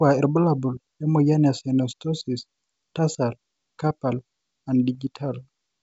irbulabol lena moyian e Synostoses, tarsal, carpal, and digital?